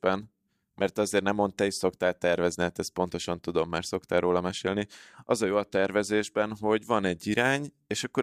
mert azért nem mondta, is szoktál tervezni, hát ezt pontosan tudom, már szoktál róla mesélni. Az a jó a tervezésben, hogy van egy irány, és akkor